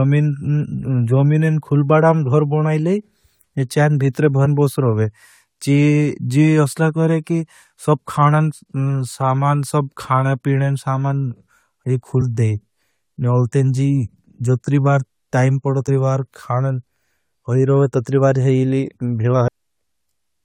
जमीनें खुलबाडां घर बनाओने। चैन भीटरे भराइन बोच रोवे, जी जी असला करे की सब खाना, सामान, सब खाना पीड़ें, सामान, देई। ने अलतें जी जो तुरी बार टाइम पड़ा, तुरी बार खाना, होई रोवे, तुरी बार है इली, भिला